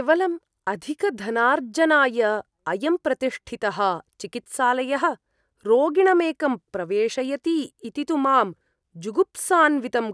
केवलम् अधिकधनार्जनाय अयं प्रतिष्ठितः चिकित्सालयः रोगिणमेकं प्रवेशयति इति तु मां जुगुप्सान्वितं